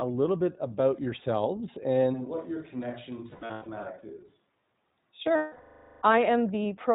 a little bit about yourselves and what your connection to mathematics is. Sure. I am the